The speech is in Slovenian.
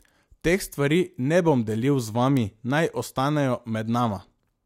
Teh stvari ne bom delil z vami, naj ostanejo med nama.